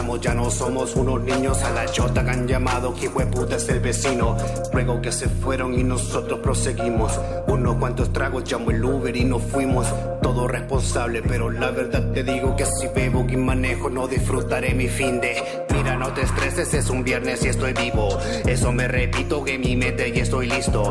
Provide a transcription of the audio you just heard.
ya no somos unos niños la chota que han llamado que puta es el vecino Luego que se fueron y nosotros proseguimos Unos cuantos tragos, llamó el Uber y nos fuimos Todo responsable, pero la verdad te digo que si bebo y manejo no disfrutaré mi fin de Mira no te estreses, es un viernes y estoy vivo Eso me repito que me mete y estoy listo